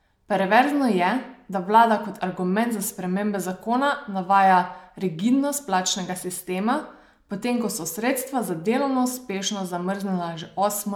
Perverzno je, da vlada kot argument za spremembe zakona navaja rigidnost plačnega sistema, potem ko so sredstva za delovno uspešnost zamrznjena že osmo